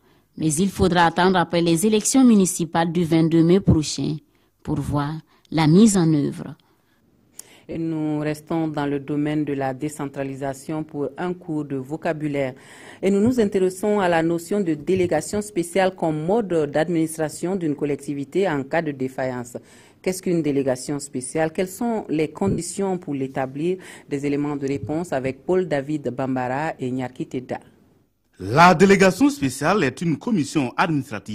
Mais il faudra attendre après les élections municipales du 22 mai prochain pour voir la mise en œuvre et nous restons dans le domaine de la décentralisation pour un cours de vocabulaire. Et nous nous intéressons à la notion de délégation spéciale comme mode d'administration d'une collectivité en cas de défaillance. Qu'est-ce qu'une délégation spéciale Quelles sont les conditions pour l'établir Des éléments de réponse avec Paul David Bambara et Nyarki Teda. La délégation spéciale est une commission administrative